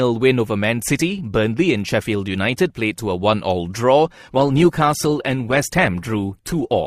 0 win over Man City, Burnley and Sheffield United played to a 1 all draw, while Newcastle and West Ham drew 2 all.